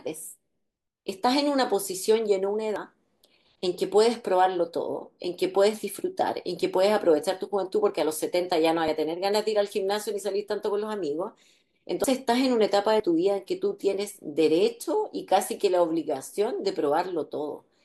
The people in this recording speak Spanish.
pierdes? Estás en una posición y en una edad en que puedes probarlo todo, en que puedes disfrutar, en que puedes aprovechar tu juventud, porque a los 70 ya no vaya a tener ganas de ir al gimnasio ni salir tanto con los amigos. Entonces estás en una etapa de tu vida en que tú tienes derecho y casi que la obligación de probarlo todo.